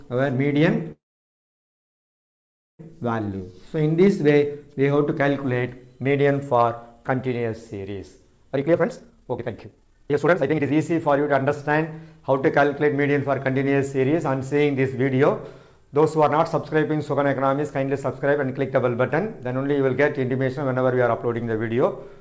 our median value. So in this way we have to calculate median for continuous series. Are you clear friends? Okay, thank you. Dear students, I think it is easy for you to understand how to calculate median for continuous series on seeing this video. Those who are not subscribing Sugan Economics, kindly subscribe and click the bell button. Then only you will get intimation whenever we are uploading the video.